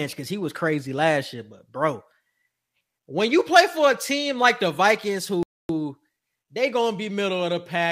because he was crazy last year, but bro, when you play for a team like the Vikings, who they gonna be middle of the pack,